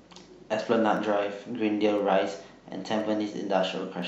Esplanade Drive Greendale Rise and Tampines Industrial Crescent